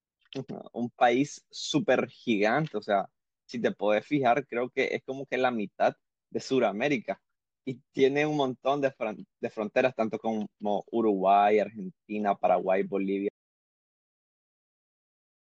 un país súper gigante. O sea, si te podés fijar, creo que es como que la mitad de Sudamérica. Y tiene un montón de, fron- de fronteras, tanto como Uruguay, Argentina, Paraguay, Bolivia,